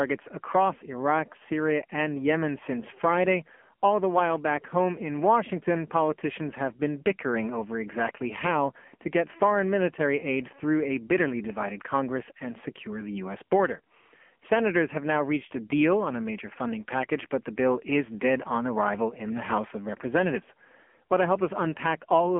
targets across Iraq, Syria, and Yemen since Friday. All the while back home in Washington, politicians have been bickering over exactly how to get foreign military aid through a bitterly divided Congress and secure the U.S. border. Senators have now reached a deal on a major funding package, but the bill is dead on arrival in the House of Representatives. Well, to help us unpack all